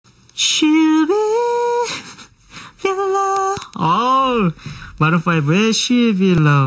She'll Oh, butterfly, where she'll we love?